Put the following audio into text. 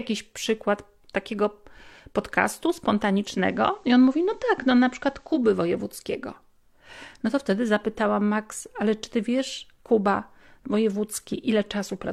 jakiś przykład takiego podcastu spontanicznego? I on mówi, no tak, no na przykład Kuby Wojewódzkiego. No to wtedy zapytałam Max, ale czy ty wiesz, Kuba Wojewódzki, ile czasu